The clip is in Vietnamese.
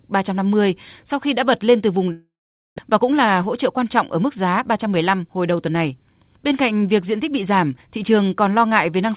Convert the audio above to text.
350 sau khi đã bật lên từ vùng và cũng là hỗ trợ quan trọng ở mức giá 315 hồi đầu tuần này. Bên cạnh việc diện tích bị giảm, thị trường còn lo ngại về năng